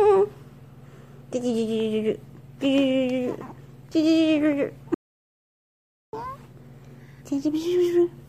滴滴滴滴滴滴滴滴滴滴。七七七七七七，七七七七七七，